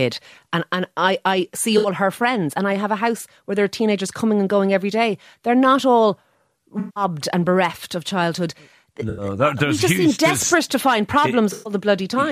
kid. And and I I see all her friends, and I have a house where there are teenagers coming and going every day. They're not all robbed and bereft of childhood no, uh, that, there's we just huge, seem desperate to find problems the bloody time.